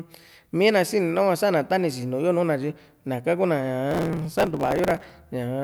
mina sini nahua sa´na tani sinu yo nùù ná tyi naka kuna ñaa san´tu va´a yo ra ñaa